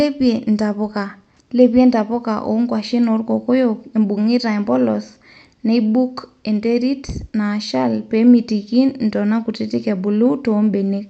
ailepie ntapuka, lepie ntapuka o kwashen olkokoyok ibungita emplos neibuk enterit nashal peemitiki ntona kutitik ebulu too benek